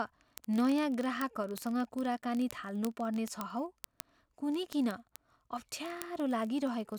नयाँ ग्राहकसँग कुराकानी थाल्नुपर्ने छ हौ। कुन्नी किन अफ्ठ्यारो लागिरहेको